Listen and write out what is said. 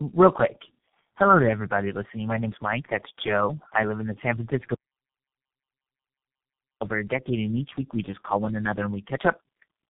real quick. Hello to everybody listening. My name's Mike. That's Joe. I live in the San Francisco over a decade, and each week we just call one another and we catch up.